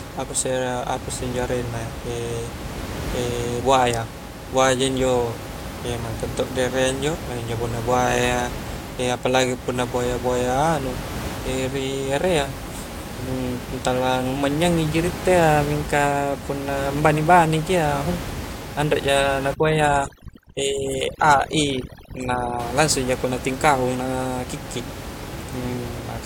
apasse-apasse injo arenna e buaya buaja injo mantang to di erea injo injo punna buaya apalagi punna buaya-buaya anu ri erea ntalah nu mannyangi ji ri itte iya mingka punna ambani-bani ki iya hu anreja nakua iya a i punna langsung jako na tingkahung na kikki na